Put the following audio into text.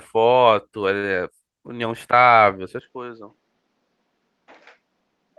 foto, é, união estável, essas coisas.